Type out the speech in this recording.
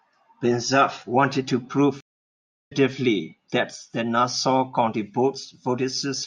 Banzhaf wanted to prove objectively that the Nassau County board's voting system